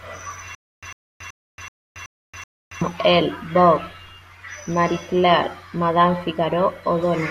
como Elle, Vogue, Marie Claire, Madame Figaro o Donna.